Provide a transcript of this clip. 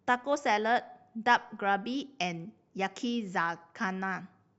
Taco Salad Dak Galbi and Yakizakana